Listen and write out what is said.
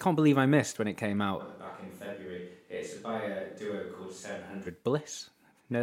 can't believe I missed when it came out back in February. It's by a duo called 700 Bliss. Know